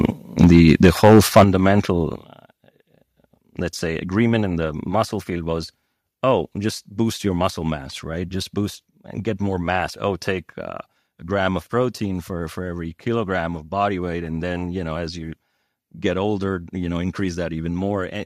the the whole fundamental, uh, let's say, agreement in the muscle field was, oh, just boost your muscle mass, right? Just boost and get more mass. Oh, take. Uh, a gram of protein for, for every kilogram of body weight. And then, you know, as you get older, you know, increase that even more. And,